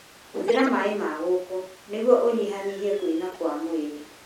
Hũthĩra maĩ ma ngũkũ nĩguo ũnyihanyihie kũina kwa mwĩrĩ.